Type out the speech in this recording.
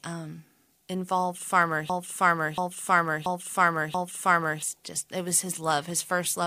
um, involved farmer. He just it was his love. His first love